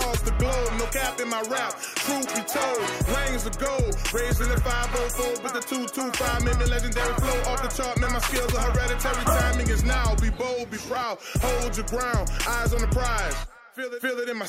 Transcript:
the globe, no cap in my rap. Truth be told, rings of gold. raising the 504 with the 225, made me legendary flow off the chart. Man, my skills are hereditary. Timing is now. Be bold, be proud. Hold your ground, eyes on the prize. Feel it, feel it in my